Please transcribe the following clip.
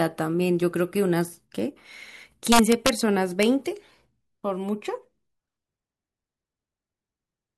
también. Yo creo que unas, ¿qué? quince personas, 20 por mucho.